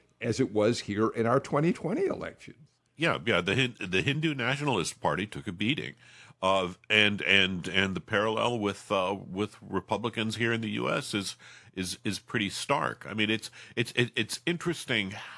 as it was here in our 2020 elections yeah, yeah. The the Hindu Nationalist Party took a beating, of and and and the parallel with uh, with Republicans here in the U.S. is is is pretty stark. I mean, it's it's it's interesting